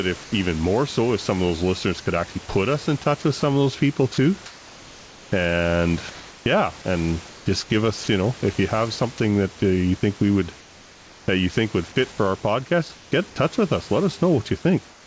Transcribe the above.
it if even more so if some of those listeners could actually put us in touch with some of those people too. And yeah, and just give us, you know, if you have something that uh, you think we would that you think would fit for our podcast, get in touch with us. Let us know what you think.